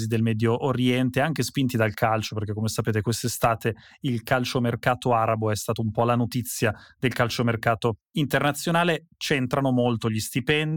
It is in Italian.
del Medio Oriente, anche spinti dal calcio perché come sapete quest'estate il calcio calciomercato arabo è stata un po' la notizia del calciomercato internazionale, c'entrano molto gli stipendi